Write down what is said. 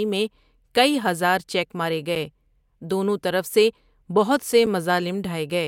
میں کئی ہزار چیک مارے گئے، دونوں طرف سے بہت سے مظالم ڈھائے گئے۔